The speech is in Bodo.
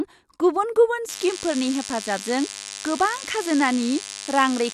गुबुन गुबुन स्किमफोरनि हेफाजाबजों गोबां खाजोनानि रां